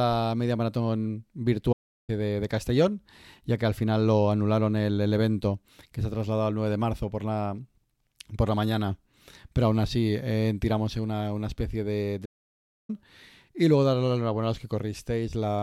la media maratón virtual hice de, Castellón, ya que al final lo anularon el, evento que se ha trasladado al 9 de marzo por la, por la mañana pero aún así eh, tiramos una, una especie de, Y luego darle la enhorabuena a los que corristeis la